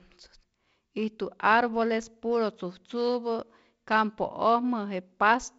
ijtu arboles puro tzujtzupä, campo'ojmä je pasto